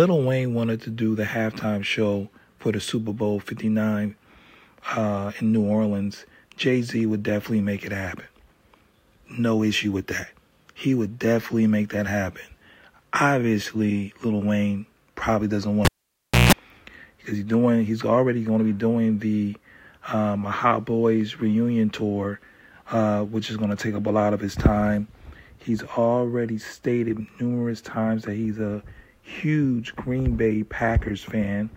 Little Wayne wanted to do the halftime show for the Super Bowl 59 uh, in New Orleans, Jay Z would definitely make it happen. No issue with that. He would definitely make that happen. Obviously, Lil Wayne probably doesn't want because he's doing. He's already going to be doing the um, Hot Boys reunion tour, uh, which is going to take up a lot of his time. He's already stated numerous times that he's a huge Green Bay Packers fan.